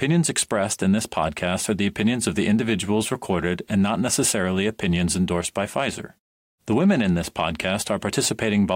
opinions expressed in this podcast are the opinions of the individuals recorded and not necessarily opinions endorsed by Pfizer. The women in this podcast are participating